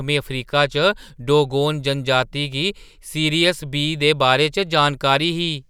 Africa च Dogon जनजाति गी 'सीरियस बी' दे बारे च जानकारी ही,